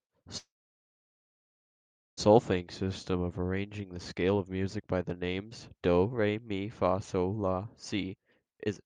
Solfaing system of arranging the scale of music by the names do, re, mi, fa, sol, la, si a